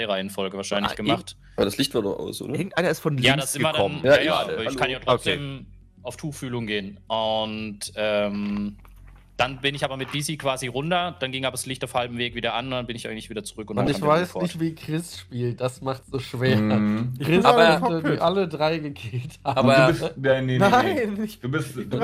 Reihenfolge wahrscheinlich ah, gemacht. Aber das Licht war doch aus, oder? Irgendeiner ist von links ja, das gekommen. Dann, ja, ja, ja, ich kann ja trotzdem okay. auf Tuchfühlung gehen. Und ähm, dann bin ich aber mit DC quasi runter, dann ging aber das Licht auf halbem Weg wieder an und dann bin ich eigentlich wieder zurück. Und, und ich weiß nicht, wie Chris spielt, das macht so schwer. Mm. Chris aber hat alle drei gekillt. Aber du bist, nein, nee, nee, nein nee. Ich, du bist, ich, du